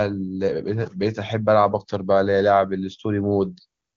ال- بقيت بقيت احب العب اكتر بقى اللي هي لعب الستوري مود